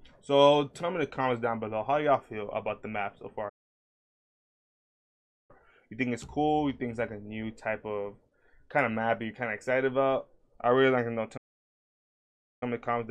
So tell me in the comments down below how y'all feel about the map so far. You think it's cool? You think it's like a new type of kind of map that you're kind of excited about? I really like them know. Tell me in the comments